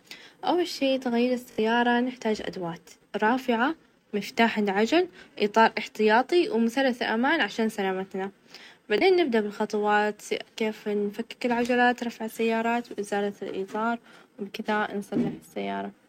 أول شي مكوناتها كوب دقيق، كوب سكر ،كوب زبدة ،بيظتين، كوب حليب ، ملعقة صغيرة بيكنج بودر، ملعقة صغيرة فانيليا، ورشة ملح ،نخلط المكونات هذي كلها مع بعظ ،ونحطها في الوعاء ،ونحطها بالفرم على درجة مئة وثمانين درجة مئوية ،وبكذا ننتظر خمستاشر دقيقة ،وكذا بنحصل على أسهل كيكة بسيطة، وبالعافية.